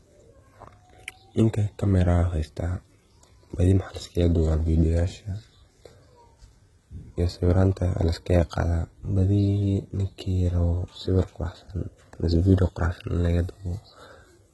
ninka camera ayuu haystaa. Badi maxa la iskigidubaa videoyasha iyo sawiranta la iskigiqaada. Badi ninkii rabo sawir quruxsan mise video quruxsan in lagadubo